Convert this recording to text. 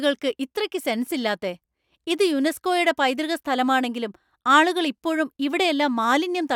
ആളുകൾക്കു ഇത്രയ്ക്ക് സെൻസ് ഇല്ലാത്തെ ? ഇത് യുനെസ്കോയുടെ പൈതൃക സ്ഥലമാണെങ്കിലും ആളുകൾ ഇപ്പോഴും ഇവിടെയെല്ലാം മാലിന്യം